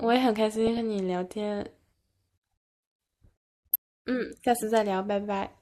我也很开心和你聊天，嗯，下次再聊，拜拜。